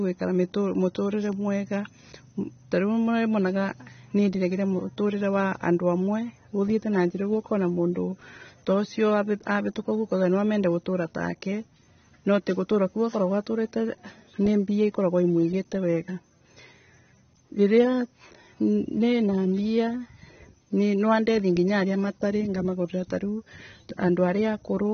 guikara mi muturire mwega ni monaga nindiragiria muture wa andu amwe, utheita na njira uguo mundu toxio avituka uguo akaugo na mende gutuura take. No atii gutura kuu akoragwa aturite nii mbia ikoragwa imwigiite wega. Riria ninambia nwandethia aria matarii ngimagurira aria matari ngamaguria tariu andu akuru